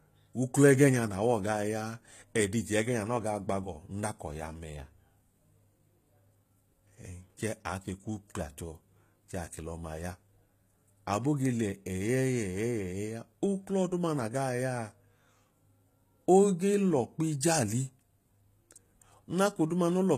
uklọ ẹgẹnya na wọọ gaa yaa ẹẹdije ẹnẹnya naa nọọ gaa gbagọọ nda k'ọya mẹa chee aake ku pia tọ chẹẹ aake l'ọma ya. Aboo ge lẹ ẹyẹẹyẹẹyẹia, uklọ duuma na gaa yaa oge l'ikpijaali. Nna nk'oduuma